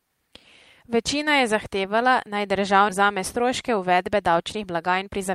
Večina je zahtevala, naj državni prevzame stroške uvedbe davčnih blagajn pri